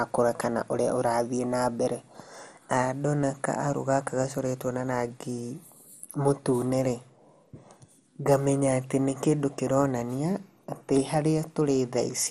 ũrakũra kana ũrĩa ũrathiĩ na mbere. Ndona ka arũ gaka gacoretwo na rangĩ mũtune-rĩ, ngamenya atĩ nĩ kĩndũ kĩronania atĩ harĩa tũri thaa ici,